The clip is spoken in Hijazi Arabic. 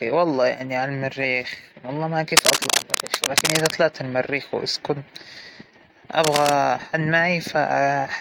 وزوجى وأولادى، أظن هادول الأشخاص اللى مابى أبعد عنهم الله يحفظهم لإلى، و